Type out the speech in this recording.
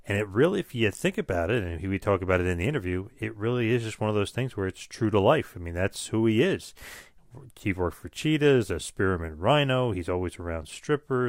and it really, if you think about it, and we talk about it in the interview, it really is just one of those things where it's true to life. I mean, that's who he is. He worked for cheetahs, a spearmint rhino. He's always around strippers,